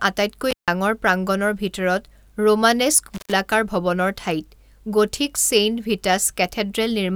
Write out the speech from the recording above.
আটাইতকৈ ডাঙৰ প্ৰাংগণৰ ভিতৰত ৰোমানেস্ক গোলাকাৰ ভৱনৰ ঠাইত গথিক চেইণ্ট ভিটাছ কেথেড্ৰেল